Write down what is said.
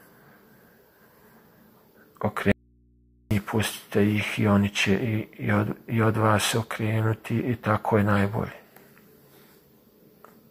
okrenite njih, pustite ih i oni će i, i, od, i od vas okrenuti i tako je najbolje.